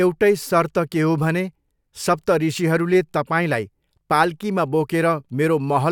एउटै सर्त के हो भने सप्तऋषीहरूले तपाईँलाई पालकीमा बोकेर मेरो महलमा